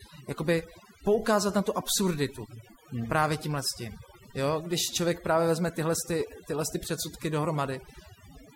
Jakoby poukázat na tu absurditu hmm. právě tímhle s tím. Jo, když člověk právě vezme tyhle, ty, tyhle ty předsudky dohromady,